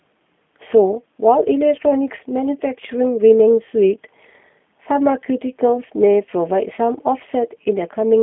so while electronics manufacturing remains weak pharmaceuticals may provide some offset in the coming